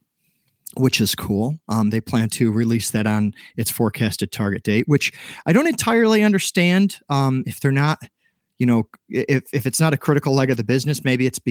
which is cool. Um, they plan to release that on its forecasted target date, which I don't entirely understand. Um, if they're not, you know, if, if it's not a critical leg of the business, maybe it's